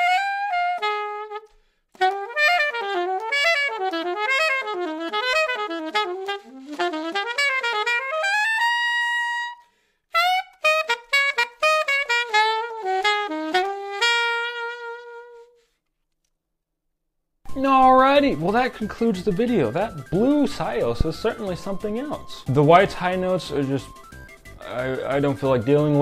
Alrighty, well that concludes the video. That blue SYOS is certainly something else. The white's high notes are just I, I, don't feel like dealing